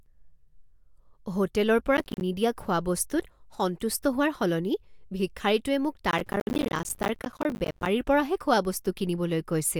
হোটেলৰ পৰা কিনি দিয়া খোৱাবস্তুত সন্তুষ্ট হোৱাৰ সলনি ভিক্ষাৰীটোৱে মোক তাৰ কাৰণে ৰাস্তাৰ কাষৰ বেপাৰীৰ পৰাহে খোৱাবস্তু কিনিবলৈ কৈছিল